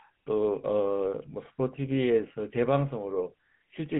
또 어 뭐 스포티비에서 재방송으로 실제